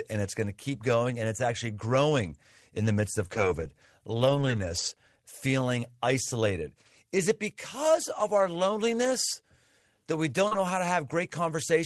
and it's going to keep going and it's actually growing in the midst of COVID. Loneliness, feeling isolated. Is it because of our loneliness that we don't know how to have great conversations?